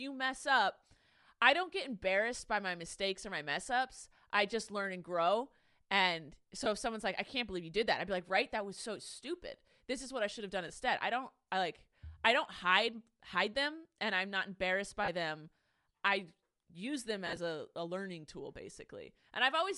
you mess up, I don't get embarrassed by my mistakes or my mess ups. I just learn and grow. And so if someone's like, I can't believe you did that, I'd be like, right, that was so stupid. This is what I should have done instead. I don't I like I don't hide hide them and I'm not embarrassed by them. I use them as a, a learning tool basically and i've always